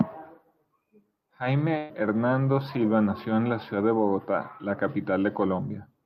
Jaime Hernando Silva nació en la ciudad de Bogotá, la capital de Colombia.